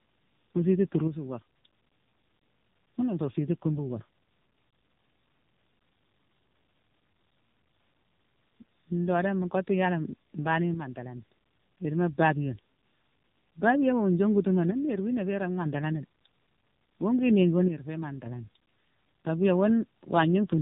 mu siti turus nweur. Ghuna nfé siti kumbune nweur. Ndoodame, mu kottu yala- m- mbangh ni imantalani? Ndimo baabiyone. Baabiyon wu njongutima nune niir biina fé ringhi ùantalani dé. Wune wi néingima niir fé mantalani. Pabia wune wagna